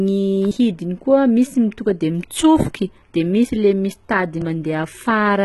gny hidiny koa misy ny tonga de mitsofoky de misy le misy tadiny mandeha afara